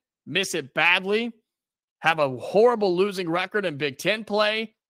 miss it badly, have a horrible losing record in Big Ten play,